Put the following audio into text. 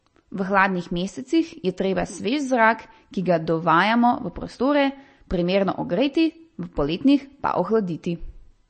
V hladnih mesecih je treba svež zrak, ki ga dovajamo v prostore, primerno ogreti, v poletnih pa ohladiti.